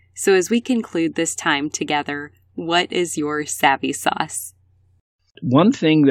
So as we conclude this time together, what is your Savvy Sauce? One thing